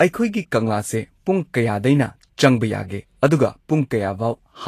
ꯑꯩꯈꯣꯏꯒꯤ ꯀꯪꯂꯥꯁꯦ ꯄꯨꯡ ꯀꯌꯥꯗꯩꯅ ꯆꯪꯕ ꯌꯥꯒꯦ ꯑꯗꯨꯒ ꯄꯨꯡ ꯀꯌꯥꯕꯥꯎ